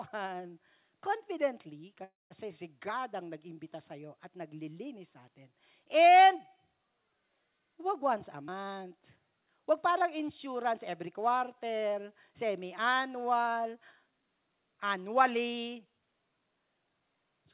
kalkohan, Confidently, kasi si God ang nag-imbita sa'yo at naglilinis sa atin. And, wag once a month. Wag parang insurance every quarter, semi-annual, annually.